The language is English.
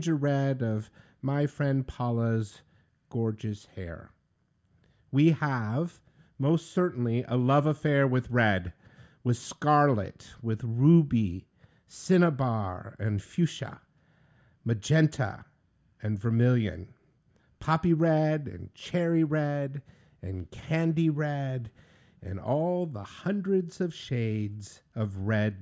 red of my friend Paula's gorgeous hair. We have, most certainly, a love affair with red, with scarlet, with ruby, cinnabar, and fuchsia, magenta, and vermilion, poppy red, and cherry red, and candy red, and all the hundreds of shades of red